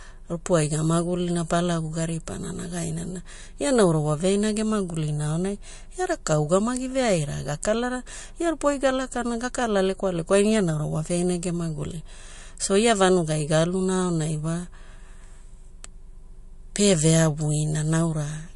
rupu ai gamagulina, Palagu garipi'ana nagaina na ia naura waveaina gemagulina aonai ia raka ugamagi veaira gakalarana? Ia rupu ai galakana gakala lekwalekwana na ia naura waveaina gemagulina so ia vanugai ga'aluna aonai wa pe veavuina naura